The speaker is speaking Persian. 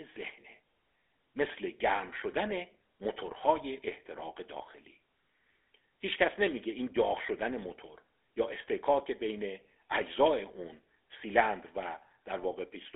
ذهنه مثل گرم شدن موتورهای احتراق داخلی هیچ کس نمیگه این داغ شدن موتور یا استکاک بین اجزای اون سیلندر و در واقع پیستون